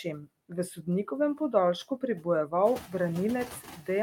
v sodnikovem podaljšku pribojeval branilec